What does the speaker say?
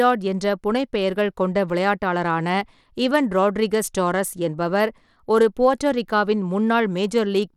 'I-Rod' என்ற புனைப்பெயர்கள் கொண்ட விளையாட்டாளரான இவன் ராட்ரிகஸ் டாரஸ் என்பவர் ஒரு போட்டரீக்காவின் முன்னாள் மேஜர் லீக்